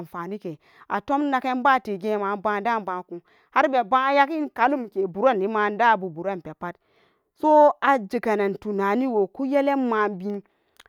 anfanike, atumnaganbate gema bada bakun harbe bayagen ka'umke buran ma dabu buran pat, so ajegenan tunaniwo kuyelan mabi